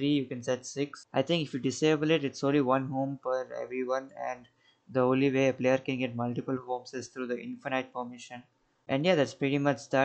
you can set 6 i think if you disable it it's only one home per everyone and the only way a player can get multiple homes is through the infinite permission and yeah that's pretty much that